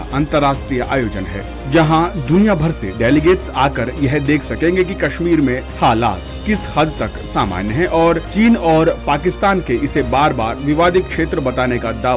अंतर्राष्ट्रीय आयोजन है जहाँ दुनिया भर से डेलीगेट्स आकर यह देख सकेंगे कि कश्मीर में हालात किस हद तक सामान्य है और चीन और पाकिस्तान के इसे बार बार विवादित क्षेत्र बताने का दावा